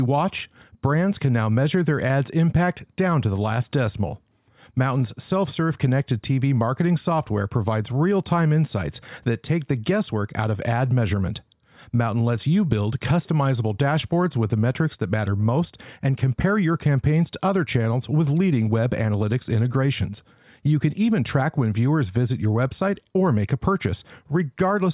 watch, brands can now measure their ads' impact down to the last decimal. Mountain's self serve connected TV marketing software provides real time insights that take the guesswork out of ad measurement. Mountain lets you build customizable dashboards with the metrics that matter most and compare your campaigns to other channels with leading web analytics integrations. You can even track when viewers visit your website or make a purchase, regardless